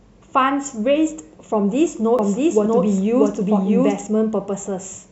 funds raised from these notes were to be used for investment purposes